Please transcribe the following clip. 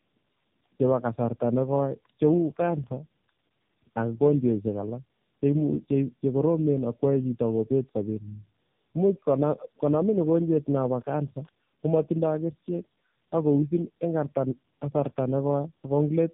chebo kasarta negoi cheu kansa ak ugonjwaisiek alak che imuch, che koromen ak kwai chito kobet sobenyi. Imuch konamin ugonjwet nobo kansa komotindoi kerichek ak kousin en kasarta negoi ago englet